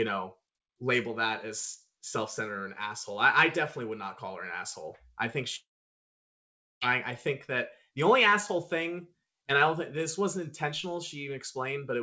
know, label that as self centered or an asshole. I, I definitely would not call her an asshole. I think trying. I think that the only asshole thing, and I don't think this wasn't intentional, she even explained, but it